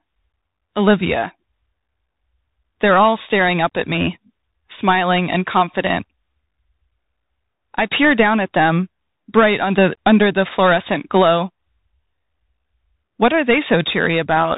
Olivia. They're all staring up at me, smiling and confident. I peer down at them, bright under, under the fluorescent glow. What are they so cheery about?